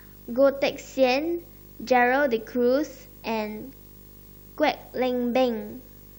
Goh Teck Sian Gerald De Cruz and Kwek Leng Beng